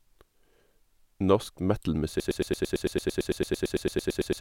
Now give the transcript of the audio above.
Norsk metalmusikk